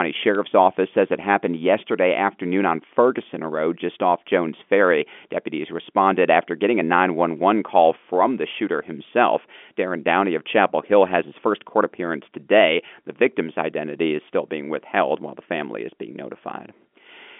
Sheriff's Office says it happened yesterday afternoon on Ferguson Road, just off Jones Ferry. Deputies responded after getting a 911 call from the shooter himself. Darren Downey of Chapel Hill has his first court appearance today. The victim's identity is still being withheld while the family is being notified.